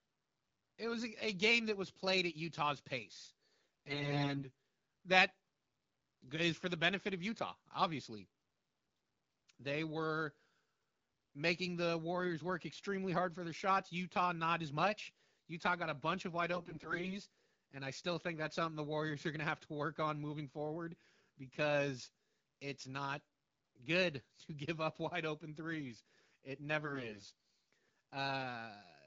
it was a, a game that was played at Utah's pace. And that is for the benefit of Utah, obviously. They were making the Warriors work extremely hard for their shots. Utah, not as much. Utah got a bunch of wide open threes, and I still think that's something the Warriors are going to have to work on moving forward because it's not good to give up wide open threes. It never is. Uh,